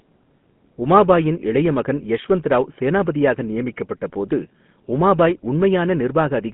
உமாபாயின் இளைய மகன் யஷ்வந்த் ராவ் சேனாபதியாக நியமிக்கப்பட்டபோது, உமாபாய் உண்மையான நிர்வாக